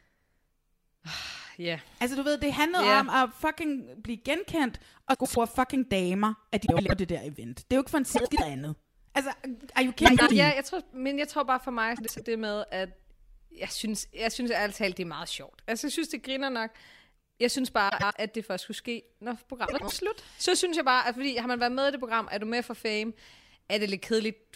Ja. Yeah. Altså du ved, det handlede yeah. om at fucking blive genkendt og score fucking damer, at de laver det der event. Det er jo ikke for en skid andet. Altså, are you kidding Nej, me? Ja, jeg tror, men jeg tror bare for mig, så er det det med, at jeg synes, jeg synes ærligt talt, det er meget sjovt. Altså, jeg synes, det griner nok. Jeg synes bare, at det først skulle ske, når programmet var slut. Så synes jeg bare, at fordi har man været med i det program, er du med for fame, er det lidt kedeligt,